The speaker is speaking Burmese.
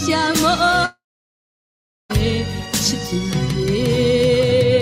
ရှာမောချစ်သူရေ